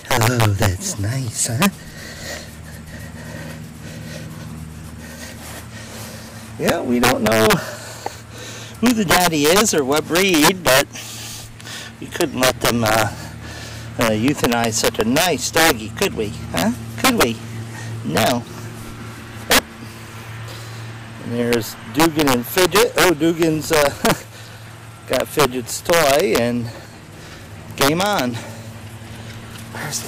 Oh, that's nice, huh? Yeah, we don't know who the daddy is or what breed, but we couldn't let them uh, uh, euthanize such a nice doggy, could we? Huh? Could we? No. Up. And there's Dugan and Fidget. Oh, Dugan's uh, got Fidget's toy, and game on. Where's